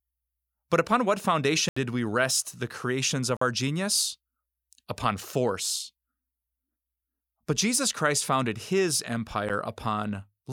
But upon what foundation did we rest the creations of our genius? Upon force. But Jesus Christ founded his empire upon